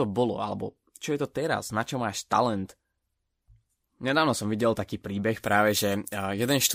to bolo, alebo čo je to teraz, na čo máš talent. Nedávno som videl taký príbeh práve, že e, jeden